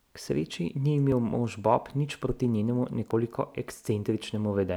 K sreči ni imel mož Bob nič proti njenemu nekoliko ekscentričnemu